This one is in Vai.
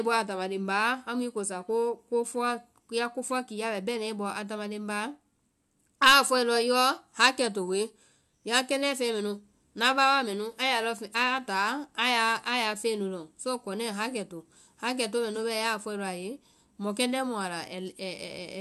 i bɔ adama leŋ báa, amu i kosa kofɔa, ya kofɔ kiiɛ bɛ bɛna i bɔ adama leŋ báa, aa fɔe lɔ yɔɔ hakɛto woe, ya kɛndɛ́ feŋɛ mɛ nu, na báwaa mɛ nu a ya lɔŋ fe- a táa aa ya feŋɛ nu lɔŋ so kɔnɛɛ hakɛto. Hakɛto mɛ nu bɛɛ ya a fɔe a ye, mɔkɛndɛ́ mu a la, ɛɛ